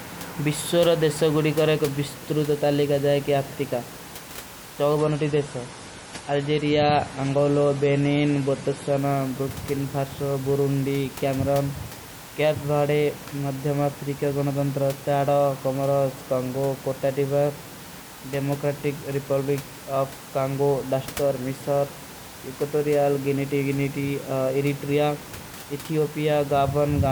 ଵିଶ୍ଵର ଦେଶା ଗୁଡୀ କରେକ ଵିଷ୍ଟ୍ରୂତ ତାଲେଗା ଜାଏକେ ଆପ୍ରିକା। ଚାଓଗ ବନୁଟୀ ଦେଶା। Algeria, Angola, Benin, Botswana, Burkina, Faso, Burundi, Cameroon, Cape Verde, ମଧ୍ଯମାପ୍ରିକା, ଗୁନଦଂତର। ଚାଡା, କମରଣ, କାଂଗୋ, କୋଟା ଡିବର୍କ, ଡେମୋକ୍ରାଟିକ, ରିପଲ୍ବିକ ଅଫ, କାଂଗୋ, ଡସ୍ଟର, ମିସର, Equatorial, Guinea. Guinea, Eritrea, Ethiopia, Gabon,